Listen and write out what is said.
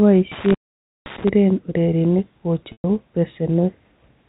keboisien kesiren ureriniik kocheru besenwek.